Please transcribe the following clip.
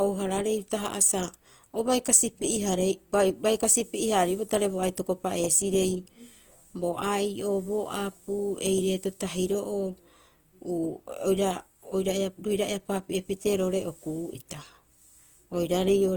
haraarei utaha'a sa o bai kasipi'eharai, obai kasipi'e- haariopee tare bo aitoko pa'eesirei, bo ai'o, bo apuu, ei reeto tahiro'oo, uu oira, oira, roira eapaapi'e pitee roo'ore o kuu'ita, oiraarei oo'ore